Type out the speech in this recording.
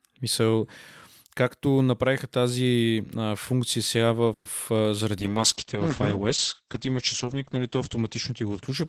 Мисъл, Както направиха тази а, функция сега в, а, заради маските в mm-hmm. iOS, като имаш часовник, нали, то автоматично ти го отключва.